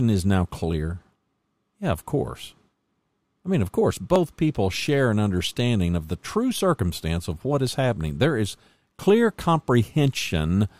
is now clear? Yeah, of course. I mean, of course, both people share an understanding of the true circumstance of what is happening. There is clear comprehension